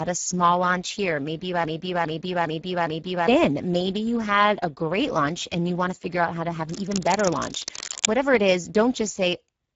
had a small launch here, maybe you had in. Maybe you had a great launch and you want to figure out how to have an even better launch. Whatever it is, don't just say,